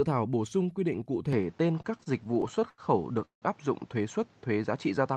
thảo bổ sung quy định cụ thể tên các dịch vụ xuất khẩu được áp dụng thuế suất thuế giá trị gia tăng 0%,